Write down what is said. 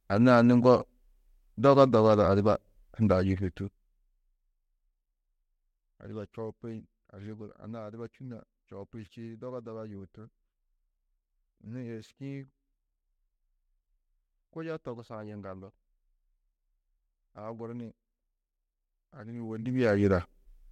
anna-ã nû ŋgo doga, doga du adiba hundã yûhutú, adiba čoopi, adibi guru, anna-ã adiba čû na čoopi čîidi doga, doga yûhutú, nû êriski-ĩ kuyo togusã yiŋgaldu, aũ guru ni adimmi wô Lîbia yida,